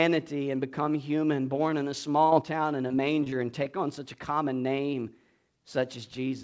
humanity and become human, born in a small town in a manger, and take on such a common name such as